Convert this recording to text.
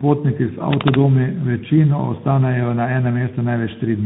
Popotniki z avtodomi večino ostanejo na enem mestu največ tri